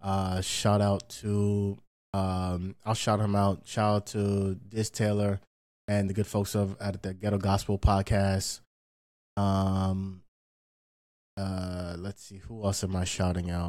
Uh, shout out to um, I'll shout him out. Shout out to Dis Taylor and the good folks of at the Ghetto Gospel Podcast. Um, uh, let's see, who else am I shouting out?